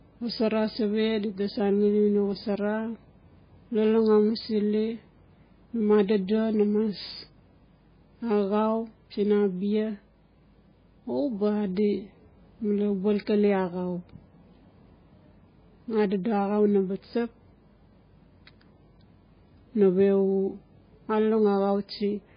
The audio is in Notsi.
xosara sawe dita san ngali una xosara lolong amusili num adodo namas axau siin abia o ba adi xalkale axau. Adodo axau naba tsap nawe u alolong axau tsi.